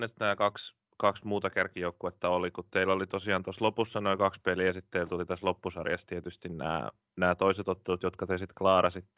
nämä kaksi, kaksi muuta kärkijoukkuetta oli, kun teillä oli tosiaan tuossa lopussa noin kaksi peliä, ja sitten teillä tuli tässä loppusarjassa tietysti nämä toiset ottelut, jotka te sitten klaarasitte,